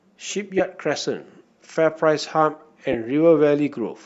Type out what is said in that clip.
Shipyard Crescent FairPrice Hub and River Valley Grove